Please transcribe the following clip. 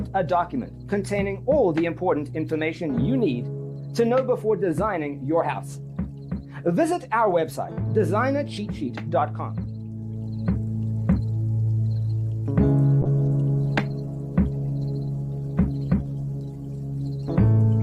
a document containing all the important information you need to know before designing your house. Visit our website, designercheatsheet.com.